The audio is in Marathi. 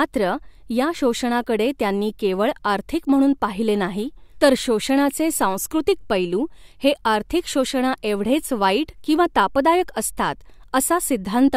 मात्र, या शोषणाकडे त्यांनी केवळ आर्थिक म्हणून पाहिले नाही, तर शोषणाचे सांस्कृतिक पैलू हे आर्थिक शोषणाएवढेच वाईट किंवा तापदायक असतात असा सिद्धान्त